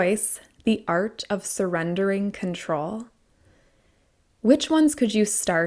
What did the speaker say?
choice the art of surrendering control? Which ones could you start